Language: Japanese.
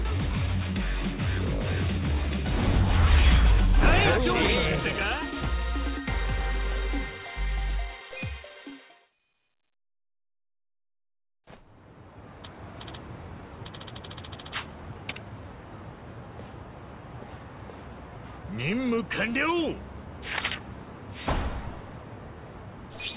かってか完了